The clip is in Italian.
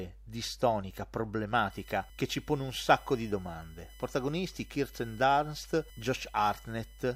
distonica, problematica, che ci pone un sacco di domande. Protagonisti Kirsten Darnst, Josh Hartnett,